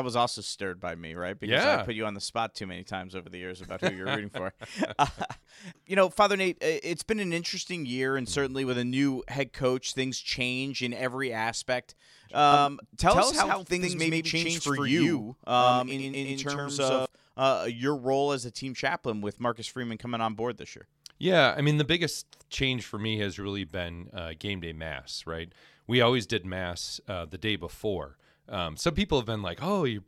was also stirred by me, right? Because yeah. I put you on the spot too many times over the years about who you're rooting for. Uh, you know, Father Nate, it's been an interesting year, and mm-hmm. certainly with a new head coach, things change in every aspect. Um, tell us how things maybe changed for you um, in in terms of uh, your role as a team chaplain with Marcus Freeman coming on board this year. Yeah, I mean, the biggest change for me has really been uh, game day mass, right? We always did mass uh, the day before. Um, some people have been like, "Oh, you